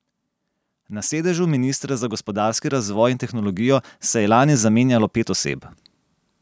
Na sedežu ministra za gospodarski razvoj in tehnologijo se je lani zamenjalo pet oseb.